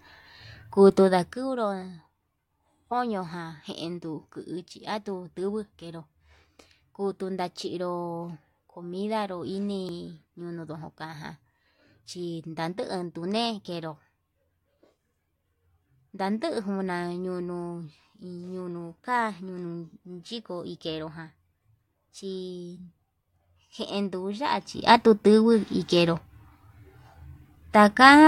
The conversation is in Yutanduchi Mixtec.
kutuu ndakuru koño ján enduu uchi andun ndugu kenro kutuu ndanchinró, komidanró ini ñonon nokaján chin ndanduu ñane kenru ndanduu njuna nuu iñunu ka'a ñono yiko ikenro jan chi jen duyachi atutungu ikenro taka